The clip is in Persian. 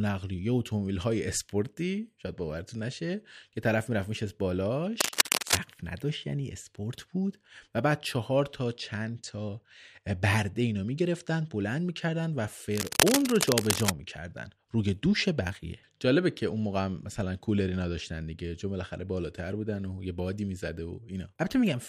نقلیه اتومبیل های اسپورتی شاید باورتون نشه که طرف میرفت از بالاش سقف نداشت یعنی اسپورت بود و بعد چهار تا چند تا برده اینو میگرفتن بلند میکردن و فرعون رو جابجا میکردن روی دوش بقیه جالبه که اون موقع هم مثلا کولری نداشتن دیگه چون بالاخره بالاتر بودن و یه بادی میزده و اینا البته میگم